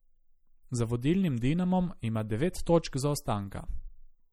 Za vodilnim Dinamom ima devet točk zaostanka.